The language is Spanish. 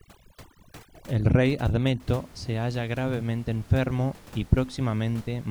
El rey Admeto se halla gravemente enfermo y próximamente